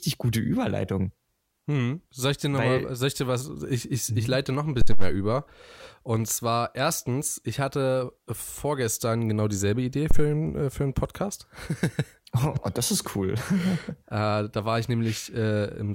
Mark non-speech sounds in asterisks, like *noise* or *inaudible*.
richtig gute Überleitung. Hm, soll ich dir nochmal, soll ich dir was, ich, ich, ich mhm. leite noch ein bisschen mehr über. Und zwar erstens, ich hatte vorgestern genau dieselbe Idee für, den, äh, für einen Podcast. *laughs* Oh, oh, das ist cool. *laughs* äh, da war ich nämlich äh, im